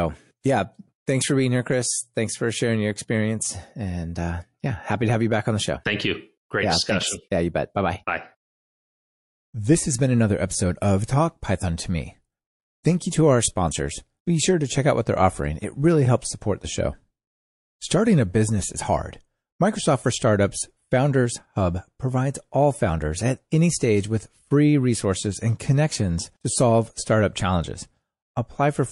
yeah, thanks for being here, Chris. Thanks for sharing your experience. And uh, yeah, happy to have you back on the show. Thank you. Great yeah, discussion. Thanks. Yeah, you bet. Bye-bye. Bye. This has been another episode of Talk Python to Me. Thank you to our sponsors. Be sure to check out what they're offering. It really helps support the show. Starting a business is hard. Microsoft for Startups Founders Hub provides all founders at any stage with free resources and connections to solve startup challenges. Apply for